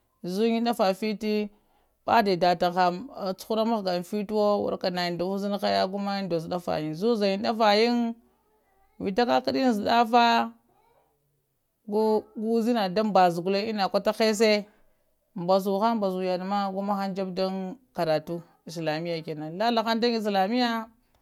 zuyana daffa fittihi bade ha dattana chuhura mahgawo warrka nangyi nda uzinihaya gumayo ng dozowo daffanyi, zozayang daffayang vita kaka dayang za daffa gu uzinada da mbaza enna kotta hessehe mbazuhan mbazu yaddama guhang jeɓɓe dan karatu islamiya kenan lalahang dan islamiya